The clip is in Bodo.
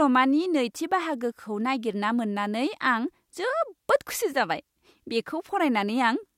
सल'मानि नैथि बाहागोखौ नागिरना मोन्नानै आं जोबोद खुसि जाबाय। बेखौ फरायनानै आं